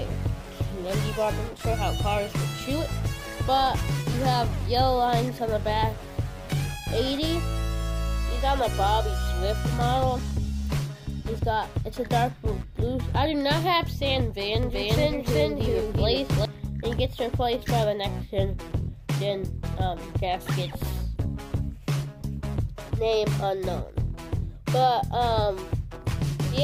an empty bar. I'm not sure how cars would shoot. But you have yellow lines on the back. 80. He's on the Bobby Swift model. He's got it's a dark blue. I do not have Sam Vanderson, who he replaced, and he gets replaced by the next gen, gen um, Gaskets. Name unknown. But um,